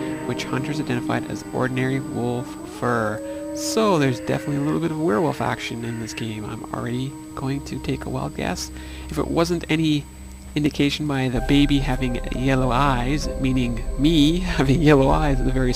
which hunters identified as ordinary wolf fur. So there's definitely a little bit of werewolf action in this game. I'm already going to take a wild guess. If it wasn't any indication by the baby having yellow eyes, meaning me having yellow eyes at the very